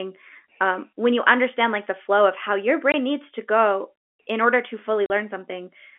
Um, when you understand like the flow of how your brain needs to go in order to fully learn something,